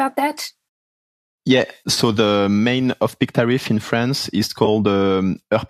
about that? Yeah, so the main off-peak tariff in France is called um,